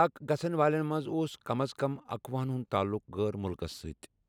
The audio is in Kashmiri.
گژھَن والٮ۪ن منٛز اوس کم از کم اکوُہَن ہُنٛد تعلُق غٲر مُلکَس سۭتۍ۔